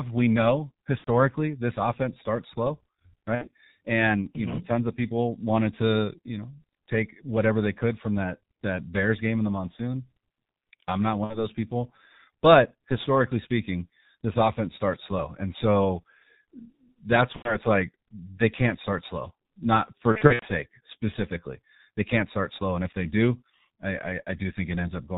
We know historically this offense starts slow, right? And you mm-hmm. know, tons of people wanted to, you know, take whatever they could from that that Bears game in the monsoon. I'm not one those people, but historically speaking, this offense starts slow. And so that's it's like they can't start slow. Not for Trey's sake specifically. They can't start slow. And if they do, I, I, I do think it ends up